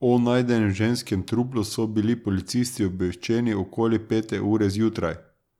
O najdenem ženskem truplu so bili policisti obveščeni okoli pete ure zjutraj.